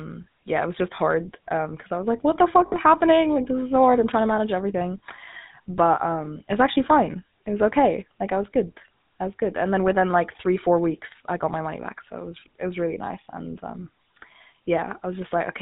um yeah, it was just hard um because I was like, what the fuck is happening? Like this is so hard. I'm trying to manage everything. But um it was actually fine. It was okay. Like I was good. I was good. And then within like 3-4 weeks, I got my money back. So it was it was really nice and um yeah, I was just like,